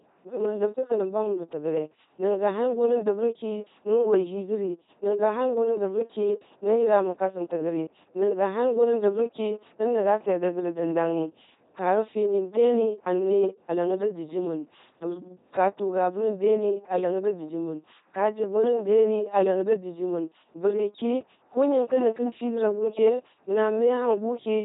nan dən ki kənən babən dute gare nən gəbai gʊ nən dəb rə ki nən wai hi gəri nən gəhai yu nən dəb rə ki nən yəranən kasəntə yəri nən gəhai gu nən dəb rə ki nən nənga swe tə gəri dənhangyi karə fini deni a nəni a ləngər da də jimən, ka tuga bənə dəni a langər da dəjimən ka jəybənən dəni a langər da dəjimən bəri ki ku nyənke nyənkə chi chiyəra gʊnke na ma hanga ki